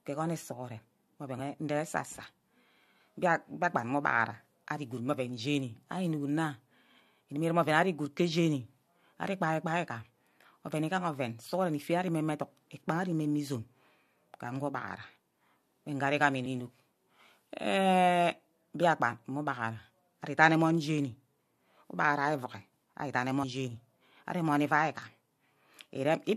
ke eguni sughuren, mme opven nwe ndege esa-sa, mbiakpan mme ubaghara arigood mme oven jeni, ari enuck nna ugume irem ari good ke jeni, ari igbai-gbai igam, oven igaha oven sughuren nnifed ari mme edunck, igbaha ari mme izome gam ke ubaghara mme nge ari igame ugubu unug enh biakpan mme ugaghara ari idan emon jeni ubaghara evuroh ari idan emon jeni, ari emon ivai ugam irem